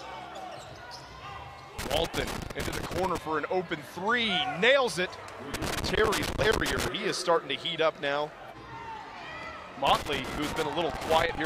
Walton into the corner for an open three, nails it. Terry Larrier, he is starting to heat up now. Motley, who's been a little quiet here